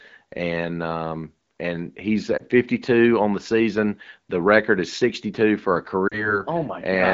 and um, and he's at 52 on the season. The record is 62 for a career. Oh my and,